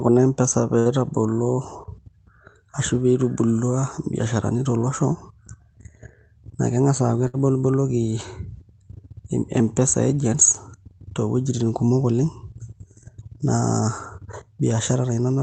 enikuna M-pesa pee etabolo ashu pee itubulua mbiasharani tolosho naa keng'as aaku etaboliboloki M-pesa agents toowuejitin kumok oleng' naa biashara taa ina